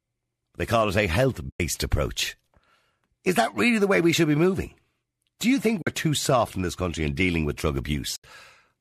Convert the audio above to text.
They call it a health based approach. Is that really the way we should be moving? Do you think we're too soft in this country in dealing with drug abuse?